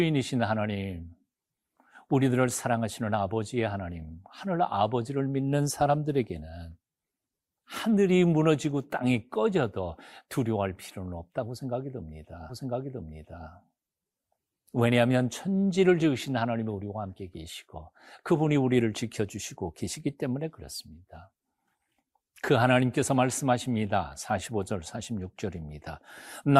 주인이신 하나님, 우리들을 사랑하시는 아버지의 하나님, 하늘 아버지를 믿는 사람들에게는 하늘이 무너지고 땅이 꺼져도 두려워할 필요는 없다고 생각이 듭니다. 왜냐하면 천지를 지으신 하나님이 우리와 함께 계시고 그분이 우리를 지켜주시고 계시기 때문에 그렇습니다. 그 하나님께서 말씀하십니다. 45절, 46절입니다.